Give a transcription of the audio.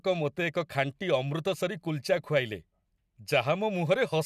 ମୋତେ ଏକ ଖାଣ୍ଟି ଅମୃତସରୀ କୁଲଚା ଖୁଆଇଲେ, ଯାହା ମୋ ମୁହଁରେ